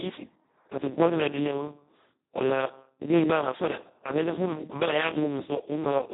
yísi, baso biwotina ad dúniyaa wo. Walla ugí ngi bàa ma a ffoda, a biiŧa hommu, bolo ayaate wommu bso, wii ma